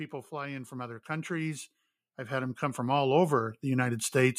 people fly in from other countries, I've had them come from all over the United States